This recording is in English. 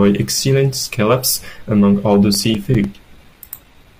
excellent scallops, among other seafood.